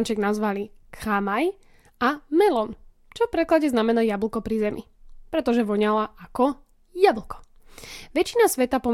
nazvali chamaj a melon, čo v preklade znamená jablko pri zemi, pretože voňala ako jablko. Väčšina sveta